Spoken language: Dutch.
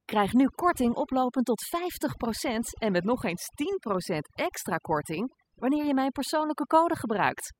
Krijg nu korting oplopend tot 50% en met nog eens 10% extra korting wanneer je mijn persoonlijke code gebruikt.